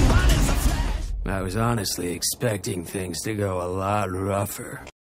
I was honestly expecting things to go a lot rougher.